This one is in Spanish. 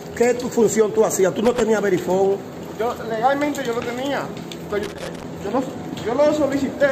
¿Qué función tú hacías? ¿Tú no tenías verifón? Yo, legalmente yo lo tenía. Pero, yo, eh, yo lo solicité